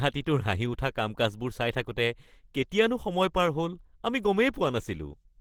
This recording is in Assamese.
হাতীটোৰ হাঁহি উঠা কাম-কাজবোৰ চাই থাকোঁতে কেতিয়ানো সময় পাৰ হ'ল আমি গমেই পোৱা নাছিলোঁ।